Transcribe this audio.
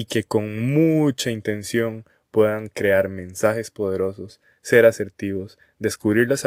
que con mucha intención puedan crear mensajes poderosos, ser asertivos, descubrir las